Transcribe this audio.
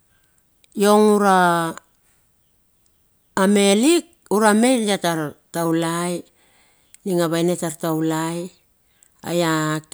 iong ura melik, ura me dia tar taulai, ninga vaina itar taulai. Ai ake